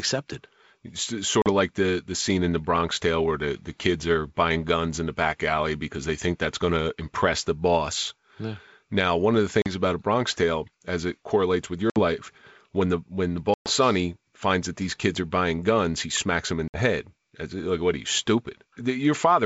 accepted. It's sort of like the, the scene in the Bronx Tale where the, the kids are buying guns in the back alley because they think that's going to impress the boss. Yeah. Now, one of the things about a Bronx Tale, as it correlates with your life, when the when the boss Sonny finds that these kids are buying guns, he smacks them in head. As, like, what are you stupid? The, your father